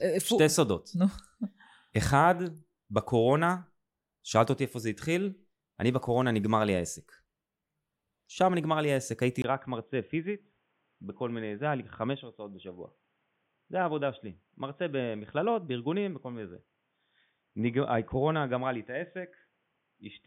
איפה... אה, שתי סודות. נו. אחד, בקורונה, שאלת אותי איפה זה התחיל, אני בקורונה נגמר לי העסק. שם נגמר לי העסק, הייתי רק מרצה פיזית, בכל מיני, זה היה לי חמש הרצאות בשבוע. זה העבודה שלי. מרצה במכללות, בארגונים, בכל מיני זה. נג... הקורונה גמרה לי את העסק,